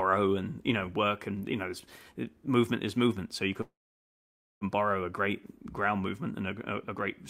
borrow and you know work and you know movement is movement, so you can borrow a great ground movement and a, a great